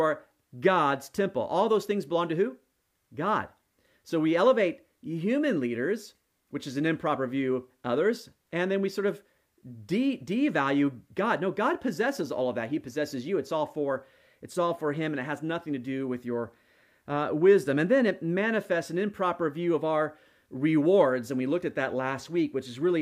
are God's temple. All those things belong to who? God. So we elevate human leaders, which is an improper view of others, and then we sort of de- devalue God. No, God possesses all of that. He possesses you. It's all for it's all for Him, and it has nothing to do with your uh, wisdom. And then it manifests an improper view of our rewards, and we looked at that last week, which is really